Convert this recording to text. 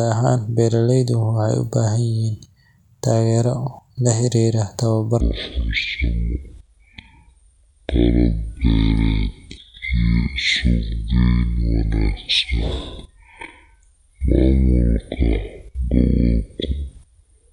ahaan, beeraleydu waxay u baahan yihiin taageero la xiriirta tababar farsamo, qalab beereed, iyo suuq-geyn wanaagsan. Maamulka gobolku